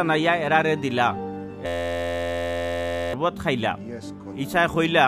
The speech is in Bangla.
জানাইয়া এরারে দিলা শরবত খাইলা ইচ্ছায় কইলা